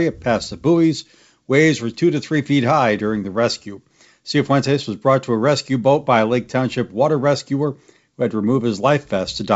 past the buoys. Waves were two to three feet high during the rescue. Cifuentes was brought to a rescue boat by a Lake Township water rescuer who had to remove his life vest to